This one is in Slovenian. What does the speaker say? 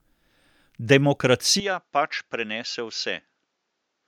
Demokracija pač prenese vse.